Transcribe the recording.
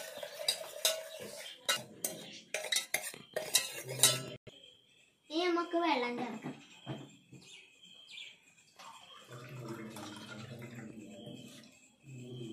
ഇനി നമുക്ക് വെള്ളം ചേർക്കാം